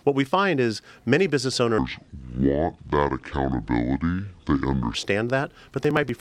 what we find is many business owners want that accountability. They understand that, but they might be frustrated that the team doesn't